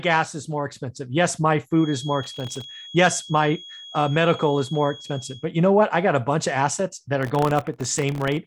gas is more expensive. Yes, my food is more expensive. Yes, my uh, medical is more expensive. But you know what? I got a bunch of assets that are going up at the same rate